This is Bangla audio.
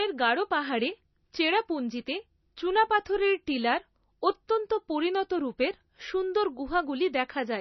গাড়ো পাহাড়ে চেরাপূজ্ঞিতে চুনাপাথরের টিলার অত্যন্ত পরিণত রূপের সুন্দর গুহাগুলি দেখা যায়।